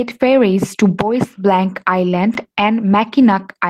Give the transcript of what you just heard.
ferries to Bois Blanc Island and Mackinac